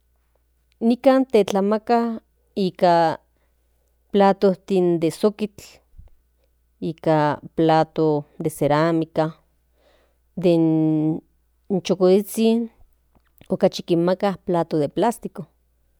Nikan kintlamaka nikan plato de sukitl nika palto de cerámica den chukozhizhin nika plato de plástico